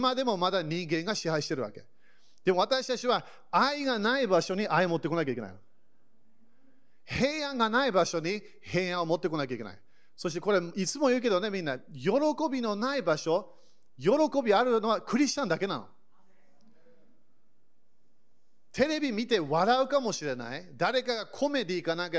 今でもまだ人間が支配してるわけ。でも私たちは愛がない場所に愛を持ってこなきゃいけない。平安がない場所に平安を持ってこなきゃいけない。そしてこれいつも言うけどね、みんな、喜びのない場所、喜びあるのはクリスチャンだけなの。テレビ見て笑うかもしれない。誰かがコメディーかなんか